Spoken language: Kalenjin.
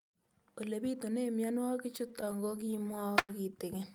Ole pitune mionwek chutok ko kimwau kitig'�n